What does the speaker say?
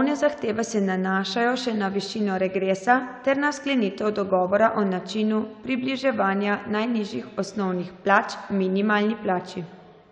zahteve se nanašajo še na višino regresa ter na sklenitev dogovora o načinu približevanja najnižjih osnovnih plač minimalni plači.